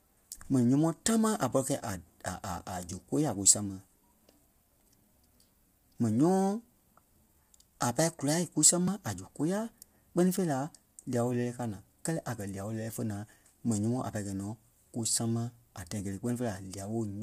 mɛnii nyɔmɔɔ tamaa a pɔri kɛ̂i a- a- a- a- zu kôyaa kúsama. Mɛnii nyɔmɔɔ a pâi kùla kúsama a zu kóyaa kpɛ́ni fêi la, lia-woo lɛlɛɛ káa naa. Kɛ́lɛ a kɛ́ lia-woo lɛ́lɛɛ fé naa mɛnii nyɔmɔɔ a pâi kɛ́i nɔ kúsama a tãi kelee kpɛ́ni fêi la lia-woo